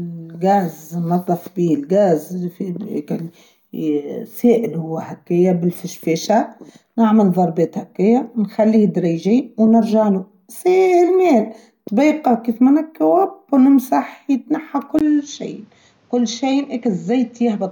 الغاز نضف بيه الغاز فيه سائل هو حكاية بالفشفاشة نعمل ضربات حكاية نخليه دريجين ونرجع له سائل مين بيقى كيف ما نحكي ونمسح يتنحى كل شيء كل شيء هيك الزيت يهبط